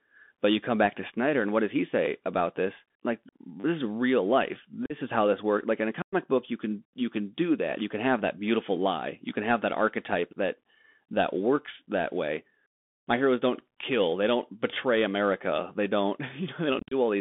But you come back to Snyder and what does he say about this? Like this is real life. This is how this works. Like in a comic book, you can you can do that. You can have that beautiful lie. You can have that archetype that that works that way. My heroes don't kill. They don't betray America. They don't you know they don't do all these